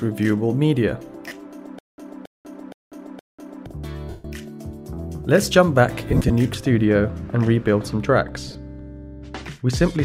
reviewable media. Let's jump back into Nuke Studio and rebuild some tracks. We simply